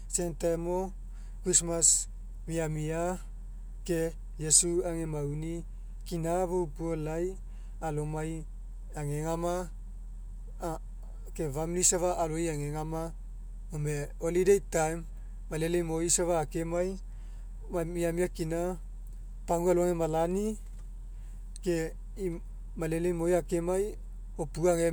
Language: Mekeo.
same time mo christmas miamia ke iesu ega mauni kina fou puo lai alomai agegama a ke famili safa aloi agegama gome holiday time malele imoi akemai mai miamia kina alo agemalani ke malele imoi akemai opua